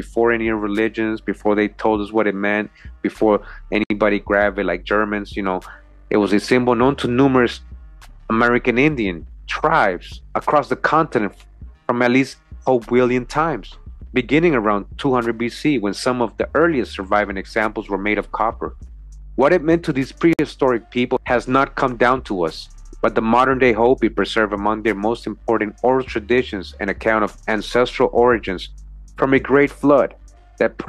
before any religions, before they told us what it meant, before anybody grabbed it, like Germans, you know. It was a symbol known to numerous American Indian tribes across the continent from at least billion times, beginning around 200 BC when some of the earliest surviving examples were made of copper. What it meant to these prehistoric people has not come down to us, but the modern day Hopi preserve among their most important oral traditions an account of ancestral origins from a great flood that